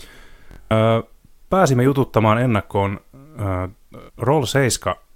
öö, pääsimme jututtamaan ennakkoon öö, Roll 7